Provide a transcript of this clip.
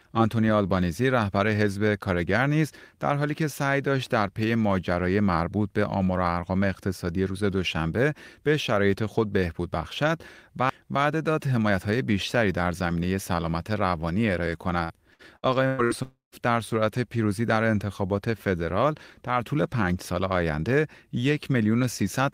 آنتونی آلبانیزی رهبر حزب کارگر نیز در حالی که سعی داشت در پی ماجرای مربوط به آمار و ارقام اقتصادی روز دوشنبه به شرایط خود بهبود بخشد و وعده داد حمایتهای بیشتری در زمینه سلامت روانی ارائه کند. آقای موریسون در صورت پیروزی در انتخابات فدرال در طول پنج سال آینده یک میلیون و سیصد